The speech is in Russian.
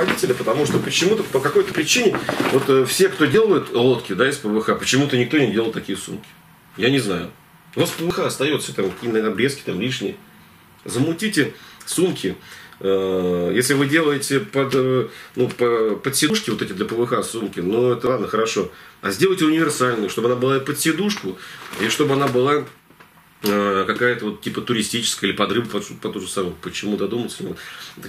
производителя, потому что почему-то, по какой-то причине, вот э, все, кто делают лодки да, из ПВХ, почему-то никто не делал такие сумки. Я не знаю. У вас ПВХ остается, там какие-то обрезки там лишние. Замутите сумки. Э, если вы делаете под, э, ну, под сидушки, вот эти для ПВХ сумки, ну это ладно, хорошо. А сделайте универсальную, чтобы она была под сидушку, и чтобы она была Э, какая-то вот типа туристическая или подрыв по, по ту же самую. Почему додумался? Ну,